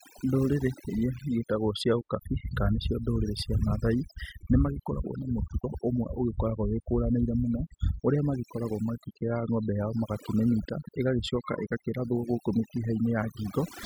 Ndũrĩrĩ irĩa igĩtagwo cia ũkabi kana nĩcio ndũrĩrĩ cia mathai nĩ magĩkoragwo na mũtugo ũmwe ũgĩkoragwo wĩkũranĩire mũno ũrĩa magĩkoragwo magĩkĩoya ngombe yao magakĩmĩnyita ĩgagĩcoka ĩgakĩrathwo gũkũ mĩkĩha-inĩ ya ngingo